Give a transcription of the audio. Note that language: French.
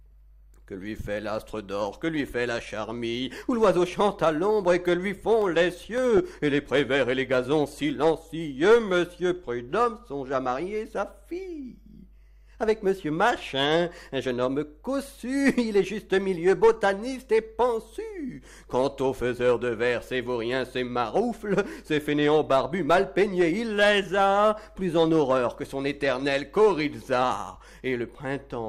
Que lui fait l'astre d'or, que lui fait la charmille, où l'oiseau chante à l'ombre et que lui font les cieux, et les verts et les gazons silencieux, monsieur Prudhomme songe à marier sa fille avec monsieur Machin, un jeune homme cossu, il est juste milieu botaniste et pensu. Quant aux faiseurs de verre, c'est vaurien, c'est maroufle, ces fainéants barbus mal peignés, il les a, plus en horreur que son éternel Corilza, et le printemps